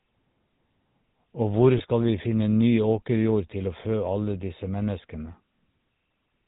Og hvor skal vi finne ny åkerjord til å fø alle disse menneskene?